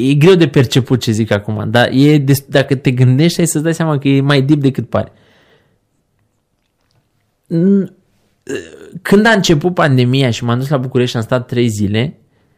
e greu de perceput ce zic acum, dar e de, dacă te gândești, ai să-ți dai seama că e mai deep decât pare. Când a început pandemia și m-am dus la București și am stat trei zile,